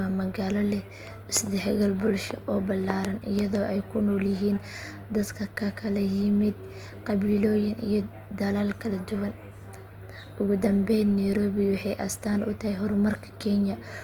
waa magaalo leh is dhexgal bulsho oo ballaaran iyadoo ay ku nool yihiin dad ka kala yimid qabiilooyin iyo dalal kala duwan. Ugu dambayn nairobi waxay astaan u tahay horumarka kenya